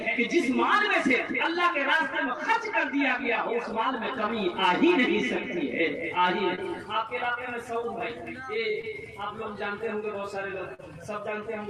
कि जिस माल में से अल्लाह के रास्ते में खर्च कर दिया गया हो उस माल में कमी आ ही नहीं सकती है आ ही आपके इलाके में सऊद भाई ये आप लोग जानते होंगे बहुत सारे लोग सब जानते होंगे